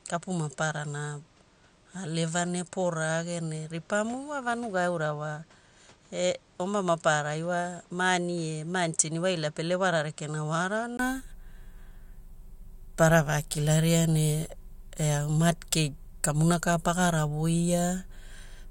kapu maparana aleva nep rage ne ripamu wa vanugai aura wa ee oma maparaai wa maani e maganitini waila rekena lewana rekera waraw. Para vakila ria ne e au maad keik kamuna ka pagara voira,